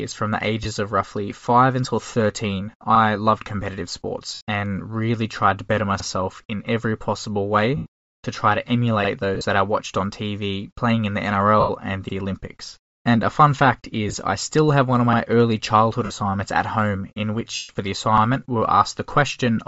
from the ages of roughly 5 until 13, I loved competitive sports and really tried to better myself in every possible way to try to emulate those that I watched on TV playing in the NRL and the Olympics. And a fun fact is, I still have one of my early childhood assignments at home, in which, for the assignment, we were asked the question